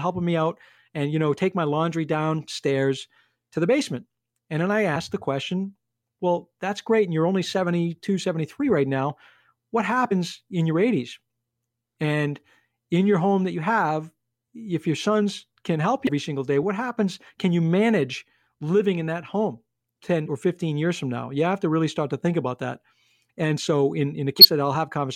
helping me out and you know take my laundry downstairs to the basement. And then I asked the question, well, that's great, and you're only 72, 73 right now. What happens in your 80s? And in your home that you have, if your sons can help you every single day, what happens? Can you manage living in that home 10 or 15 years from now? You have to really start to think about that. And so, in in the that I'll have conversation